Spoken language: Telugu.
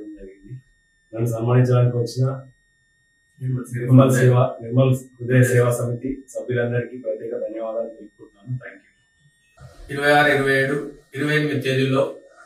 ఇవ్వడం జరిగింది నన్ను సన్మానించడానికి వచ్చిన నిర్మల్ సేవ నిర్మల్ హృదయ సేవా సమితి సభ్యులందరికీ ప్రత్యేక ధన్యవాదాలు తెలుపుకుంటున్నాను థ్యాంక్ యూ ఇరవై ఆరు ఇరవై ఏడు ఇరవై ఎనిమిది తేదీల్లో